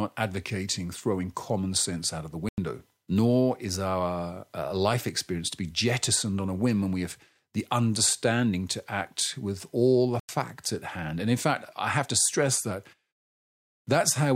not advocating throwing common sense out of the window, nor is our uh, life experience to be jettisoned on a whim when we have the understanding to act with all the facts at hand. And in fact, I have to stress that that's how